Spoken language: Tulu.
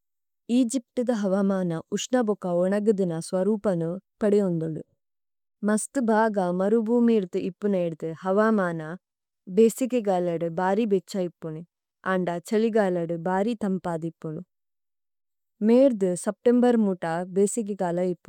ഇജിപടിദ ഹവാമാനാ ഉശനബകാ ഉണഗദിനാ സവരഊപനു പഡിയഓനദലി। മസ్തഭാഗാ മരഉഭംമഇരദ ഇപനഇരദ ഹവാമാനാ ബഏസികികാലഡ ബാരിബിചാ ഇപനു ആണഡ ചളിഗാലഡ ബാരി തമപാ� തമപാധി ഇപനഁ മഇരദ സപടിമബര മംടാ ബഏസികികാലഡ